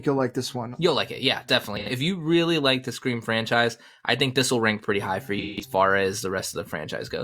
you'll like this one. You'll like it, yeah, definitely. If you really like the Scream franchise, I think this will rank pretty high for you as far as the rest of the franchise